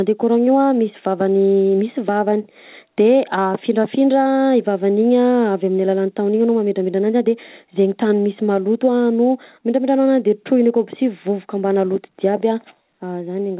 mandeha courant io a misy vavany misy vavany de afindrafindra io vavany io avy amin'alalan'ny tahony iny enao mamindramindra ananjy de zegny tany misy maloto a no amindramindranao ananjy de trohany akao aby si vovoka mbana loto jiaby a zany